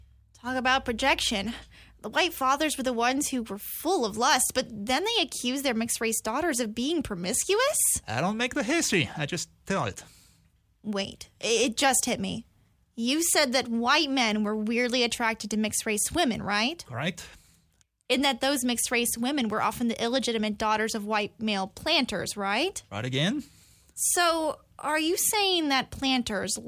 Talk about projection. The white fathers were the ones who were full of lust, but then they accused their mixed race daughters of being promiscuous? I don't make the history, I just tell it. Wait, it just hit me. You said that white men were weirdly attracted to mixed race women, right? Right. In that those mixed race women were often the illegitimate daughters of white male planters, right? Right again. So, are you saying that planters